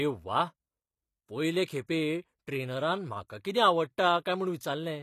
व्वा! पयले खेपे ट्रेनरान म्हाका कितें आवडटा काय म्हूण विचारलें.